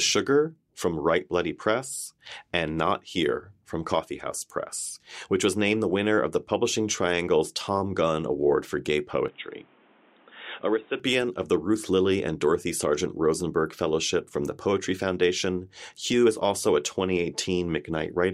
Sugar from Write Bloody Press and Not Here from Coffee House Press, which was named the winner of the Publishing Triangle's Thom Gunn Award for Gay Poetry. A recipient of the Ruth Lilly and Dorothy Sargent Rosenberg Fellowship from the Poetry Foundation, Hugh is also a 2018 McKnight Writing